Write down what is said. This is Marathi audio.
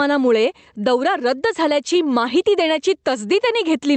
हवामानामुळे दौरा रद्द झाल्याची माहिती देण्याची तसदी त्यांनी घेतली